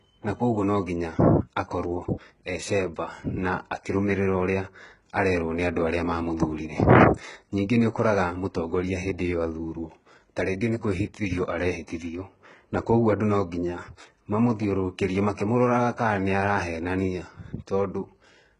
na koguo no nginya akorwo e cemba na akĩrũmĩrĩra ũrĩa arerwo nĩ andũ arĩa mamũthurire. Ningĩ nĩ ũkoraga mũtongoria hĩndĩ ĩyo athurwo, ta rĩngĩ nĩ kwĩhĩtithio arehĩtithio na koguo andũ no nginya mamũthiũrũrũkĩrie makĩroraga kana nĩ arahenania tondũ